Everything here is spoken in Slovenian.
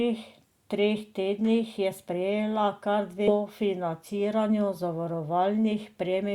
treh tednih je sprejela kar dve sofinanciranju zavarovalnih premij